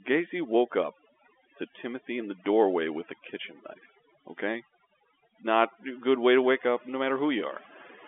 Gacy woke up to Timothy in the doorway with a kitchen knife. Okay, not a good way to wake up, no matter who you are.